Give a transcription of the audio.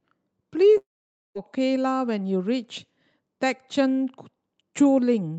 please for Kayla when you reach Thekchen Choling